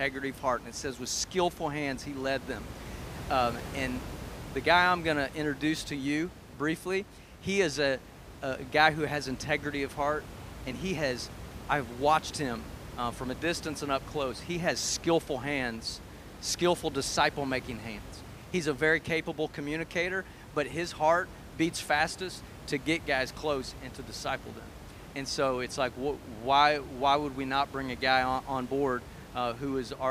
integrity of heart. And it says, With skillful hands he led them. Um, and the guy I'm going to introduce to you briefly, he is a, a, guy who has integrity of heart, and he has, I've watched him uh, from a distance and up close. He has skillful hands, skillful disciple making hands. He's a very capable communicator, but his heart beats fastest to get guys close and to disciple them. And so it's like, wh- why, why would we not bring a guy on, on board uh, who is already